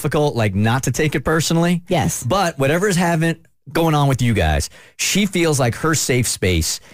difficult, like not to take it personally. Yes. But whatever's having going on with you guys, she feels like her safe space